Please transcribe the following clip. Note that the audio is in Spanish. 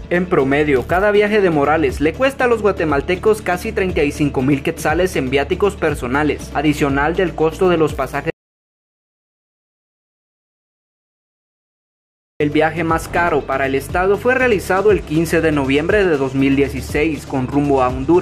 En promedio, cada viaje de Morales le cuesta a los guatemaltecos casi 35 mil quetzales en viáticos personales, adicional del costo de los pasajes El viaje más caro para el Estado fue realizado el 15 de noviembre de 2016 con rumbo a Honduras,